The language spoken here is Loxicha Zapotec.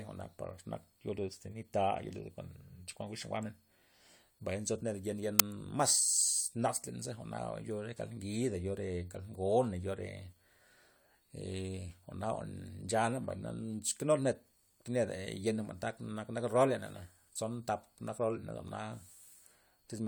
par jwa'na nak yo lud este nit ta'a yo lud chokuan jwa'n bix jwa'men mbay nzo thib ned yen mas naz leney zabay jwa'na ncho re kal ngida yo re kald ngona mbay yo re jwa'na jwa'n nchana mbay na nkenuna thib ned thib neda yen anta nak rol ney tzon thap nak rol leney jwa'na tyz